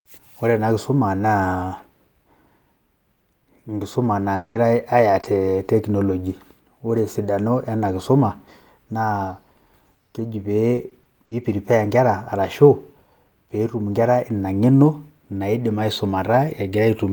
Ore ena kisuma naa enkisuma nagirai aya te teknoji naa ore esidano ena kisuma naa keji pee piiprepare nkera arashu peetum inkera ina ng'eno naidim aisumata egira aitumia